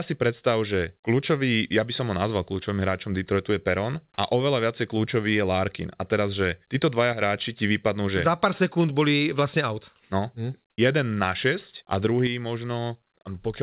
si predstav, že kľúčový, ja by som ho nazval kľúčovým hráčom Detroitu je Peron a oveľa viacej kľúčový je Larkin. A teraz, že títo dvaja hráči ti vypadnú, že... Za pár sekúnd boli vlastne out. No, hm? jeden na 6 a druhý možno pokiaľ to je